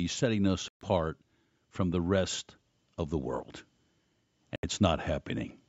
be setting us apart from the rest of the world. And it's not happening